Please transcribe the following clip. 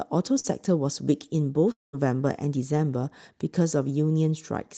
auto sector was weak in both November and December because of union strikes